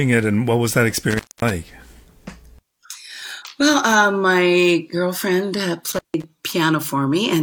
it and what was that experience like well, uh, my girlfriend uh, piano for me, and